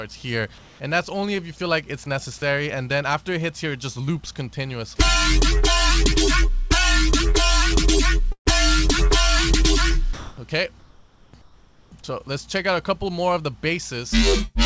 here. And that's only if you feel like it's necessary. And then after it hits here, it just loops continuously. Okay. So let's check out a couple more of the basses.